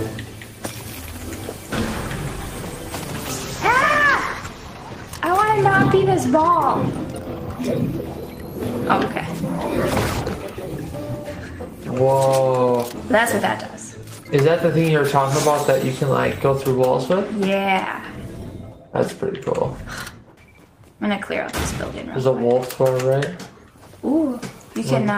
Ah! I want to not be this ball. Oh, okay. Whoa. That's what that does. Is that the thing you were talking about that you can like go through walls with? Yeah. That's pretty cool gonna clear out this building. There's quick. a wolf to our right. Ooh, you can.